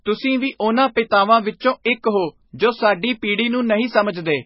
ਤੁਸੀਂ ਵੀ ਉਨ੍ਹਾਂ ਪਿਤਾਵਾਂ ਵਿੱਚੋਂ ਇੱਕ ਹੋ ਜੋ ਸਾਡੀ ਪੀੜੀ ਨੂੰ ਨਹੀਂ ਸਮਝਦੇ।